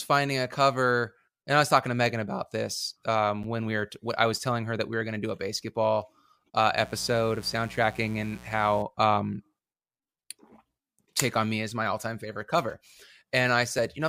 finding a cover. And I was talking to Megan about this um, when we were. T- I was telling her that we were going to do a BASEketball uh, episode of soundtracking and how um, Take on Me is my all time favorite cover. And I said, you know,